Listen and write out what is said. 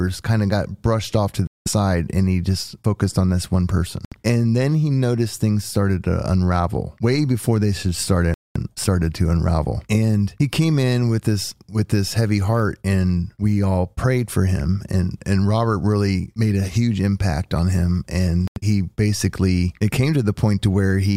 kind of got brushed off to the side and he just focused on this one person. And then he noticed things started to unravel way before they should start in, started to unravel. And he came in with this with this heavy heart and we all prayed for him and, and Robert really made a huge impact on him and he basically it came to the point to where he